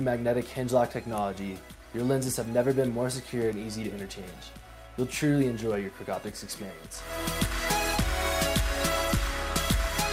magnetic hinge lock technology, your lenses have never been more secure and easy to interchange. You'll truly enjoy your Quick experience.